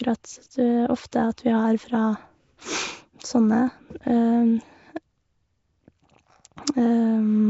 akkurat t ofte at vi har fra sånne